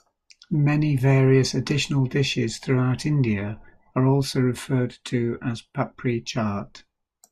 Many various additional dishes throughout India are also referred to as papri chaat.